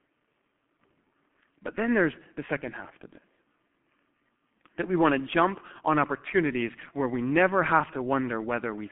But then there's the second half to this that we want to jump on opportunities where we never have to wonder whether we